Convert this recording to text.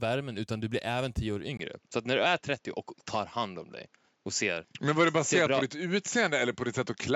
värmen, utan du blir även tio år yngre. Så att när du är 30 och tar hand om dig och ser... Men var det baserat på ditt utseende, eller på ditt sätt att